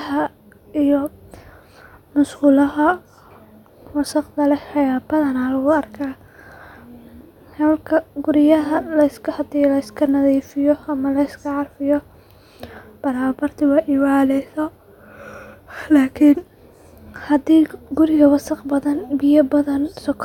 ama masqulaha wasaqda leh aya badaana lagu arka, halka guriyaha hadi liska nadifiyo ama liska carfiyo baranbarta maimaneyso, lakin hadi guriga waxaq badhan, biyo badhan, sokor